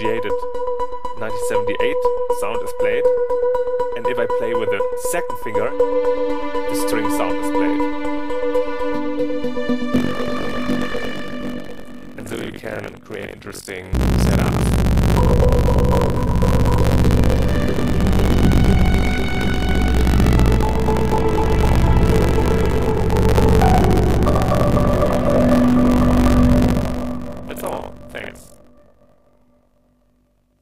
arpeggiated 1978 sound is played and if I play with the second finger, the string sound is played. And so you can create interesting setups. That's all, thanks.